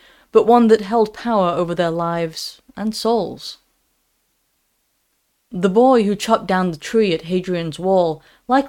but one that held power over their lives and souls. The boy who chopped down the tree at Hadrian's wall likely